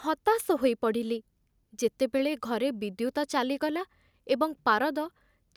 ହତାଶ ହୋଇପଡ଼ିଲି, ଯେତେବେଳେ ଘରେ ବିଦ୍ୟୁତ ଚାଲିଗଲା ଏବଂ ପାରଦ